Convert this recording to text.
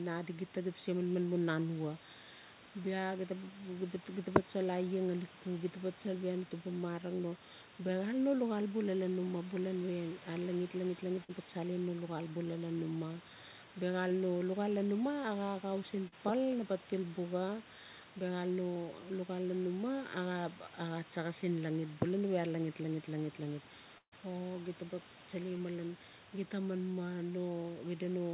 ase adi xeda malen xeda manman mu nanwa bia xeta baa tsal aia xale cook xeta baa tsal abia no tuba mara no bexal no luxal bula lan umaa bula nave a laxit-laxit-laxit o gaa tsalen no luxal bula lan umaa bexal no luxal lan umaa a gaa axau sin pal na baa til buxa bexal no luxal lan umaa a gaa tsage sin laxit bula nave laxit-laxit-laxit o xeta baa tsalai malan xeta manman no xeta no.